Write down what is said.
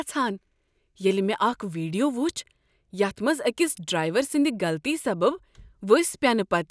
گژھان ییٚلہ مےٚ اکھ ویڈیو وُچھ یتھ منٛز اکِس ڈرٛایور سٕندِ غلطی سبب ؤسۍ پٮ۪نہٕ پتہٕ